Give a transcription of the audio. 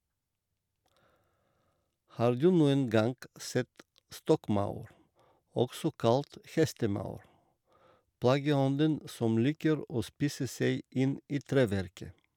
Har du noen gang sett stokkmaur, også kalt hestemaur, plageånden som liker å spise seg inn i treverket?